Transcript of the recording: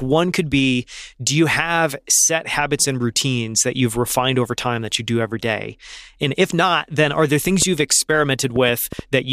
one could be do you have set habits and routines that you've refined over time that you do every day? And if not, then are there things you've experimented with that you